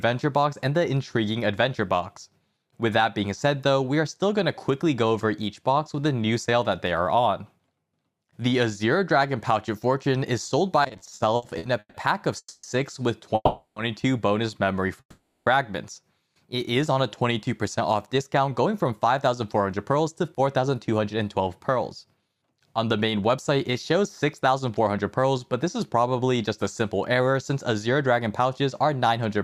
Adventure Box, and the Intriguing Adventure Box. With that being said though, we are still going to quickly go over each box with the new sale that they are on. The Azure Dragon Pouch of Fortune is sold by itself in a pack of 6 with 22 bonus memory fragments. It is on a 22% off discount going from 5,400 pearls to 4,212 pearls. On the main website, it shows 6,400 pearls, but this is probably just a simple error since Azure Dragon pouches are 900